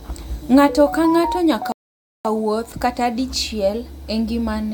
Ng'ato ka ng'ato nyaka wuoth kata dichiel e ngimane